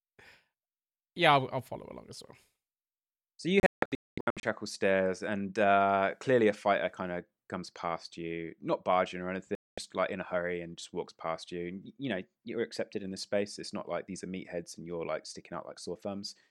yeah, I'll, I'll follow along as well. So you head up these ramshackle stairs, and uh, clearly a fighter kind of comes past you, not barging or anything, just like in a hurry and just walks past you. And, you know, you're accepted in this space. It's not like these are meatheads and you're like sticking out like sore thumbs.